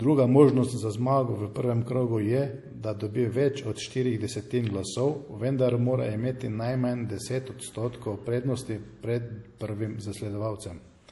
Druga možnost za zmago v prvem krogu je, da dobi več od štirih desetin glasov, vendar mora imeti najmanj deset odstotkov prednosti pred prvim zasledovalcem.